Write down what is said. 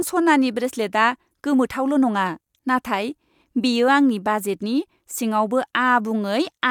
सनानि ब्रेसेलेटआ गोमोथावल' नङा, नाथाय बेयो आंनि बाजेटनि सिङावबो आबुङै